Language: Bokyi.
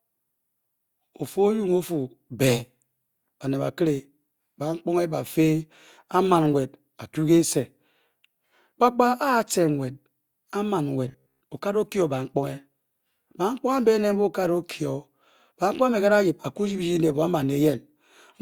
ofi o-ryu ng o-fa, be be banet bakiri bamkponge bafia-ce nwet okakaro o-kye o bamkponge bamkpong a mbe mbe okakara o-kye o ene mbe ke adayip a-kuryi byirying ne bwan bare eyen